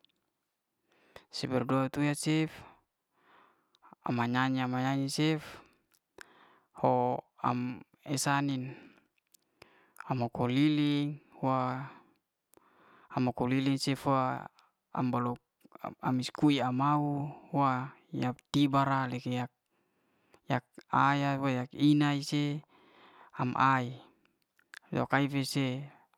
si berdoa tuya cef am manyayi am manyayi cef ho am esa ai'nin, am oko lili hua, am oko lili sefa am bis kue am mau wak ya tiba'ra leka yak, yah ayah na yak inai si am'ai yok kai'bi si.